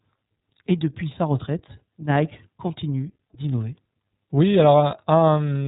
Et depuis sa retraite, Nike continue d'innover. Oui, alors un,